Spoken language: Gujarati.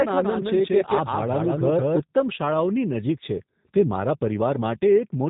ખરેખર આનંદ છે કે આ ભાડાનું ઘર ઉત્તમ શાળાઓની નજીક છે. તે મારા પરિવાર માટે એક